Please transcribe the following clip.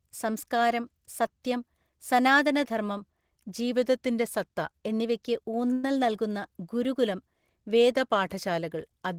സംസ്കാരം, സത്യം, സനാതനധർമ്മം (ജീവിതത്തിന്‍റെ സത്ത) എന്നിവയ്ക്ക് ഊന്നൽ നൽകുന്ന ഗുരുകുലം (വേദപാഠശാലകള്‍) അദ്ദേഹം